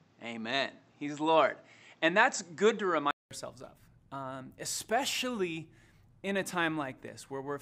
Amen. He's Lord. And that's good to remind ourselves of, um, especially in a time like this where we're